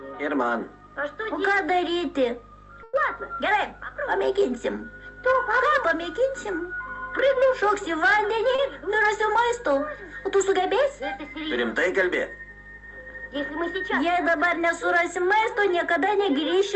sami. Aš tu... O ką daryti? Latva, gerai, pamėginsim. Tu ką pamėginsim? Prignu šoksi vandenį, nerasiu maisto. O tu sugebėsi? Rimtai kalbėti. Jei dabar nesurasim maisto, niekada negrįšim